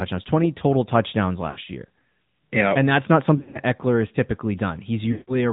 touchdowns, 20 total touchdowns last year. Yeah. And that's not something that Ekeler is typically done. He's usually